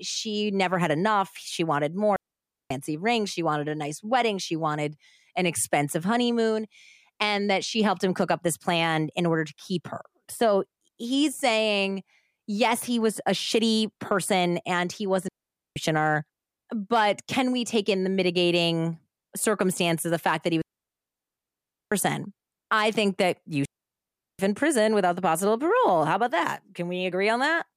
she never had enough. She wanted more. fancy ring. She wanted a nice wedding. She wanted an expensive honeymoon. And that she helped him cook up this plan in order to keep her. So he's saying, yes, he was a shitty person and he was an executioner, but can we take in the mitigating circumstances, the fact that he was person? I think that you in prison without the possibility of parole. How about that? Can we agree on that?